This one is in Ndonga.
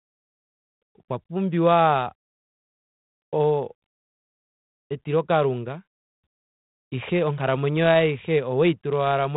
okwa pumbiwa o- etilo kalunga. ihe onkalamwenyo yoye ayihe oweyi tula owala